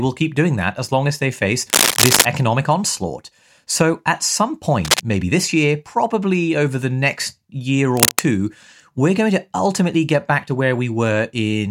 will keep doing that as long as they face this economic onslaught. So at some point, maybe this year, probably over the next year or two, we're going to ultimately get back to where we were in